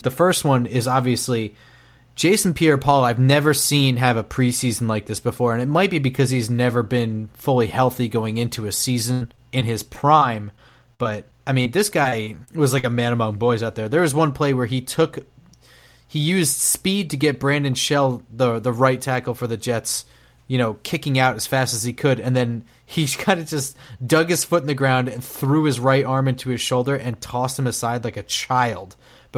The first one is obviously Jason Pierre Paul. I've never seen have a preseason like this before, and it might be because he's never been fully healthy going into a season in his prime. But I mean, this guy was like a man among boys out there. There was one play where he took, he used speed to get Brandon Shell, the, the right tackle for the Jets, you know, kicking out as fast as he could, and then he kind of just dug his foot in the ground and threw his right arm into his shoulder and tossed him aside like a child